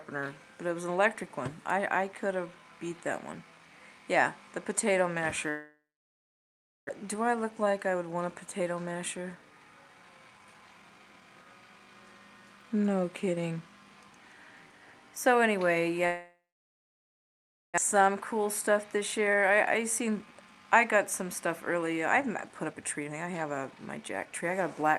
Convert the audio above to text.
sharpener, but it was an electric one. I I could have beat that one. Yeah, the potato masher. That do I look like I would want a potato masher? No kidding. So anyway, yeah, some cool stuff this year. I I seen I got some stuff early. I haven't put up a tree. I think I have a my jack tree. I got a black